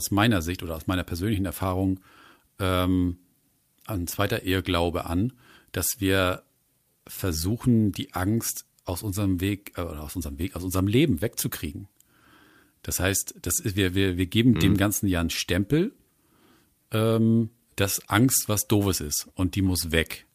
aus meiner Sicht oder aus meiner persönlichen Erfahrung, ähm, ein zweiter Irrglaube an, dass wir versuchen, die Angst aus unserem Weg, äh, aus unserem Weg, aus unserem Leben wegzukriegen. Das heißt, das ist, wir, wir, wir geben mhm. dem Ganzen ja einen Stempel, ähm, dass Angst was Doofes ist und die muss weg.